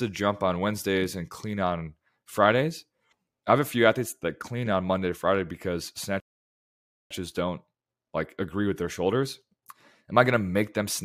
jump on Wednesdays, and clean on Fridays. I have a few athletes that clean on Monday to Friday because snatches don't like agree with their shoulders. Am I going to make them